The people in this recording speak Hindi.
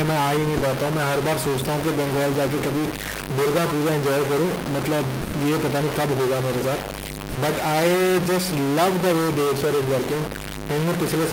मैं आ ही नहीं पाता हूँ मैं हर बार सोचता हूँ कि बंगाल जाके कभी दुर्गा पूजा इन्जॉय करूँ मतलब ये पता नहीं कब होगा मेरे साथ but I just love the way Dev sir is working इन्होंने पिछले